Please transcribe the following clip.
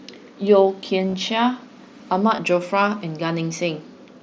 Yeo Kian Chai Ahmad Jaafar and Gan Eng Seng